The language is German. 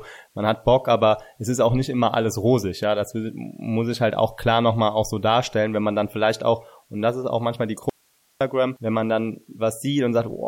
man hat Bock, aber es ist auch nicht immer alles rosig. Ja, das muss ich halt auch klar nochmal auch so darstellen, wenn man dann vielleicht auch und das ist auch manchmal die Krux Instagram, wenn man dann was sieht und sagt, oh,